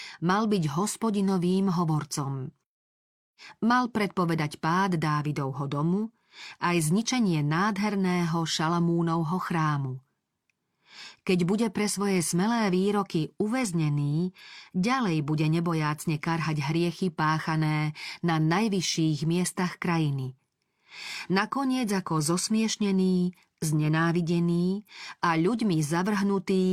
mal byť hospodinovým hovorcom. Mal predpovedať pád Dávidovho domu, aj zničenie nádherného Šalamúnovho chrámu. Keď bude pre svoje smelé výroky uväznený, ďalej bude nebojácne karhať hriechy páchané na najvyšších miestach krajiny. Nakoniec ako zosmiešnený znenávidený a ľuďmi zavrhnutý